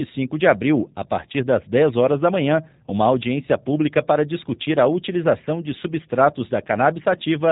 25 de abril, a partir das 10 horas da manhã, uma audiência pública para discutir a utilização de substratos da cannabis sativa